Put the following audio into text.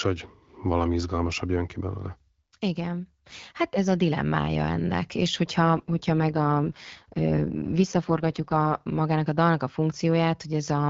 hogy valami izgalmasabb jön ki belőle. Igen. Hát ez a dilemmája ennek, és hogyha, hogyha meg a, ö, visszaforgatjuk a, magának a dalnak a funkcióját, hogy ez a,